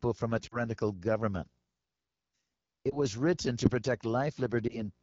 from a tyrannical government. It was written to protect life, liberty, and